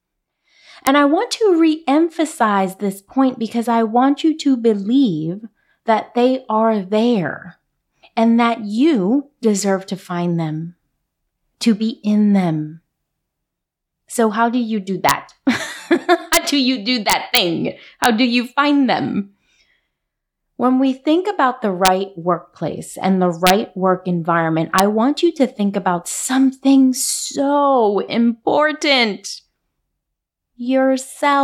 And I want to re emphasize this point because I want you to believe that they are there and that you deserve to find them, to be in them. So, how do you do that? how do you do that thing? How do you find them? When we think about the right workplace and the right work environment, I want you to think about something so important yourself.